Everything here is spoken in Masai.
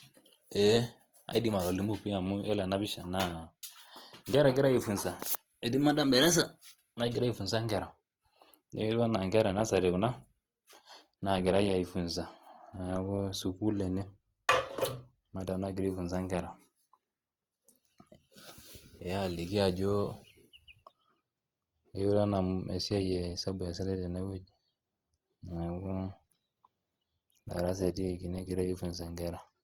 Eeh aidim atolimu pii amu yiolo ena pisha naa inkera egirae aifunza etii madam darasa nagira aifunza inkera ijio ketiu enaa inkera e nursery kuna nagirae aefunza neeku sukuul ene madam nagira aefunza inkera eh aliki ajo etiu enaa esiai e hesabu eesitae tenewueji neeku darasa etiiki negirae aefunza inkera